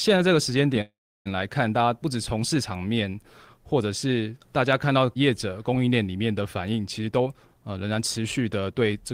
现在这个时间点来看，大家不止从市场面。或者是大家看到业者供应链里面的反应，其实都呃仍然持续的对这